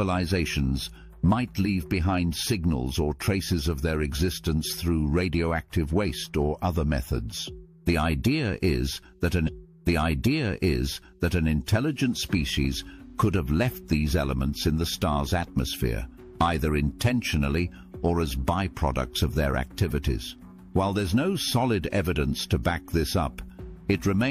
civilizations might leave behind signals or traces of their existence through radioactive waste or other methods. The idea is that an intelligent species could have left these elements in the star's atmosphere, either intentionally or as byproducts of their activities. While there's no solid evidence to back this up, it